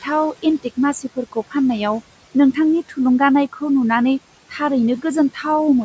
antique मासिफोरखौ फान्नायाव नोंथांनि थुलुंगानायखौ नुनानै थारैनो गोजोनथाव